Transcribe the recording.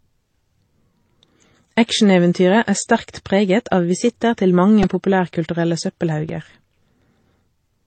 Actioneventyret er sterkt preget av visitter til mange populærkulturelle søppelhauger.